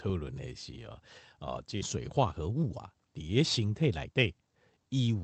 讨论的是哦，哦，这水化合物啊，伫一形态内底，伊有